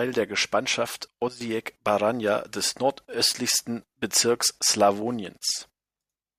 Teil der Gespanschaft Osijek-Baranja, des nordöstlichsten Bezirks Slawoniens.